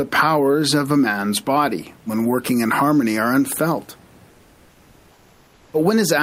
powers of a man's body, when working in harmony, are unfelt. But when his